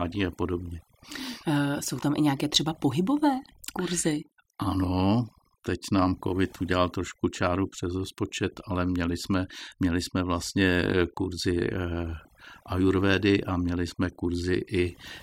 a podobně. Jsou tam i nějaké třeba pohybové kurzy? Ano, Teď nám COVID udělal trošku čáru přes rozpočet, ale měli jsme, měli jsme vlastně eh, kurzy eh, ajurvédy a měli jsme kurzy i,